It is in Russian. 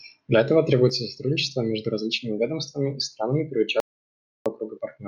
Для этого требуется сотрудничество между различными ведомствами и странами при участии круга партнеров.